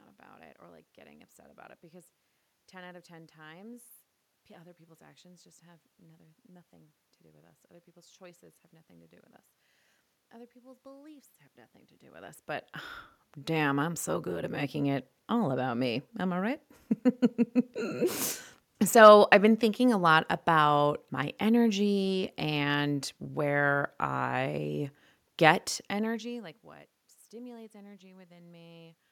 out about it or like getting upset about it because 10 out of 10 times other people's actions just have another nothing to do with us other people's choices have nothing to do with us other people's beliefs have nothing to do with us but damn i'm so good at making it all about me am i right So, I've been thinking a lot about my energy and where I get energy, like what stimulates energy within me.